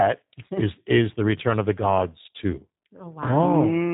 yet is is the Return of the Gods too. Oh wow. Oh.